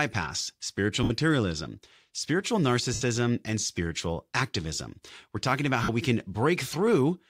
bypass, spiritual materialism, spiritual narcissism, and spiritual activism. We're talking about how we can break through